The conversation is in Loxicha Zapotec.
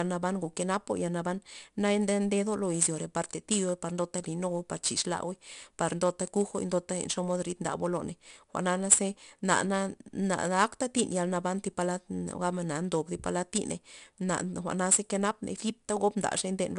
yalnaban gokenapo yalnaban na nde ndeo lo izyore par tatioy ndota linuoy par kixlao par lota kugo len xomod rid ndabo loney, jwa'naze nana na aktatin yalnaban thi palad gabmen na ndob thi palad tiney na jwa'naze kenapney na zipta gob ndaxey nde